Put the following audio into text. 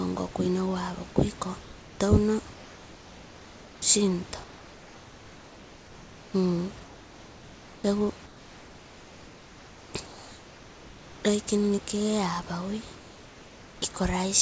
nkonkokaineu apokui iko touno sintoo egu loikene nokege apagui iko rice.